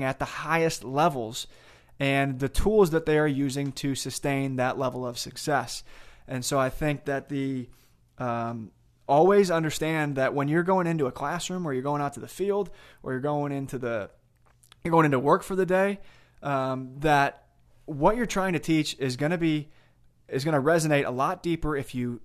at the highest levels and the tools that they are using to sustain that level of success. And so I think that the um, always understand that when you're going into a classroom or you're going out to the field or you're going into the you're going into work for the day um, that what you're trying to teach is going to be is going to resonate a lot deeper if you